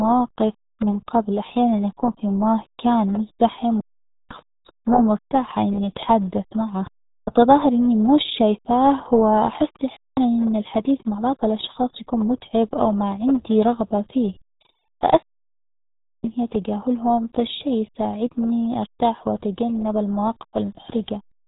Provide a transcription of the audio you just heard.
هالمواقف من قبل، أحياناً أكون في مكان مزدحم شخص مو مرتاحة إني أتحدث معه فأتظاهر إني مش شايفاه وأحس أحياناً إنو الحديث مع بعض الأشخاص يكون متعب أو ما عندي رغبة فيه فأسهل هي تجاهلهم فالشي يساعدني أرتاح وأتجنب المواقف المحرجة.